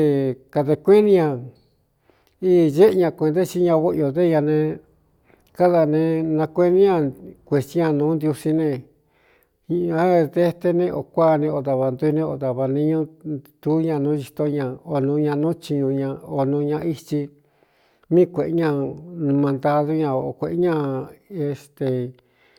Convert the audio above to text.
kadē kueꞌen ni ña íi ñéꞌe ña kuēnta xi ña vóꞌoi ō dé ia ne káda ne nakueꞌenó ña kuēsí a nuu ntiusí ne dete ne ō kuáne o da va ntoi ne o dava niñútu ña nu itó ña o nūu ña nú chiñu ña o nūu ña itsi míi kuēꞌé ña n mantadu ña o kuēꞌe ña éste